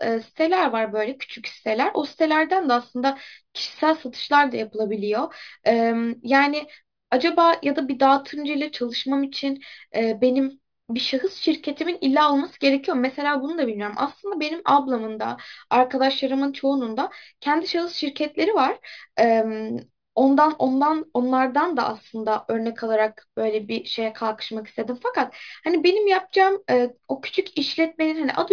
e, siteler var böyle küçük siteler. O sitelerden de aslında kişisel satışlar da yapılabiliyor. E, yani acaba ya da bir dağıtımcı ile çalışmam için e, benim bir şahıs şirketimin illa olması gerekiyor. mu? Mesela bunu da bilmiyorum. Aslında benim ablamın da arkadaşlarımın çoğunun da kendi şahıs şirketleri var. Ondan ondan onlardan da aslında örnek alarak böyle bir şeye kalkışmak istedim. Fakat hani benim yapacağım e, o küçük işletmenin hani adı